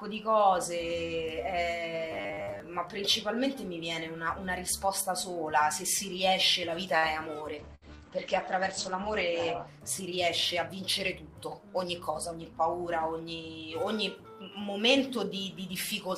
di cose, eh, ma principalmente mi viene una, una risposta sola. Se si riesce, la vita è amore perché attraverso l'amore eh, si riesce a vincere tutto, ogni cosa, ogni paura, ogni, ogni momento di, di